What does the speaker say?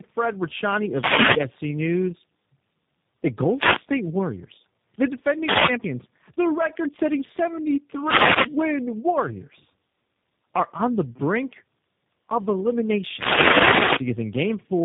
Fred Ricciani of TSC News. The Golden State Warriors, the defending champions, the record setting 73 win Warriors, are on the brink of elimination because in game